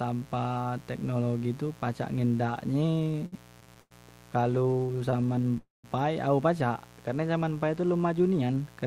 tanpa teknologi tu pacak ngendaknye, kalo zaman mpai ao pacak karne njaman mpai tu lom maju nian